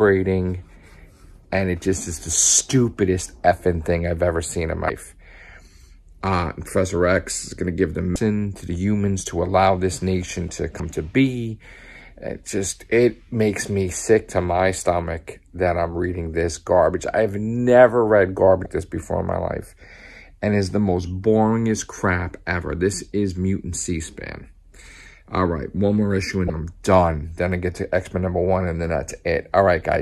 celebrating. And it just is the stupidest effing thing I've ever seen in my life. Uh, Professor X is going to give the medicine to the humans to allow this nation to come to be. It just, it makes me sick to my stomach that I'm reading this garbage. I've never read garbage this before in my life. And is the most boringest crap ever. This is Mutant C-SPAN. All right, one more issue and I'm done. Then I get to X-Men number one and then that's it. All right, guys,